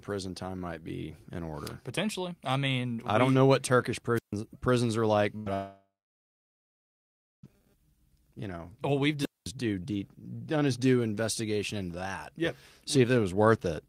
prison time might be in order. Potentially, I mean, I we, don't know what Turkish prisons prisons are like, but you know, well, we've done his due de- done his due investigation into that. Yep, see if it was worth it.